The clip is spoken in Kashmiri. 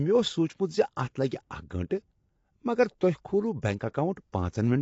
مےٚ اوس سوٗنٛچمت ز اتھ لگِہ اکھ گٲنٛٹہٕ مگر تۄہہ کھول وٕ بینک اکاونٹ پانژن